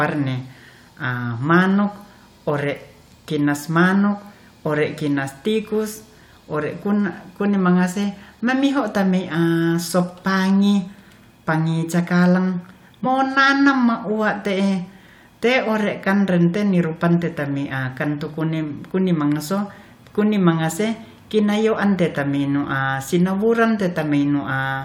par ne manuk ore kinas manuk kinas manuk ore kinas tikus ore kun kuni mangase mamiho tami aso pang pangi cakalang monanem wo uwa te'e te ore kan renteni rupan titeni aka to kuni manga so kuni mangase kinayoan te taminu asinowuren teta mino a